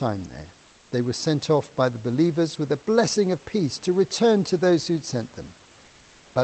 time there, they were sent off by the believers with a blessing of peace to return to those who'd sent them. But